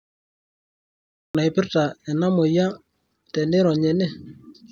naiprta enamoyia tenirony ene.